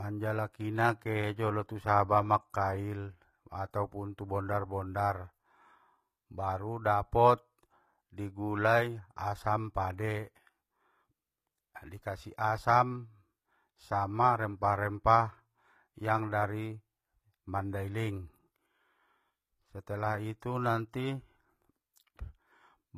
manjalakina kejolo tusaba makkail, atopun tu bondar bondar, baru dapot, digulai asam padeh, di kasih asam, sama rempah rempah, yang dari mandailing, setelah itu nanti,